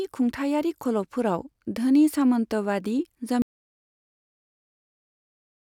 खुंथायारि खलबफोराव, धोनि सामन्तबादि